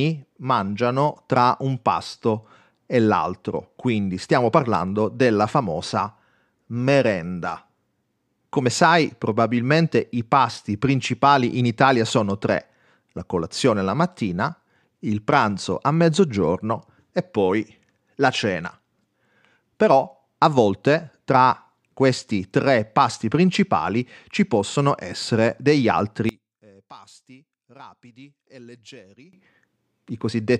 mangiano tra un pasto e l'altro. Quindi stiamo parlando della famosa merenda. Come sai, probabilmente i pasti principali in Italia sono tre, la colazione la mattina, il pranzo a mezzogiorno e poi la cena. Però a volte tra questi tre pasti principali ci possono essere degli altri eh, pasti rapidi e leggeri, i cosiddetti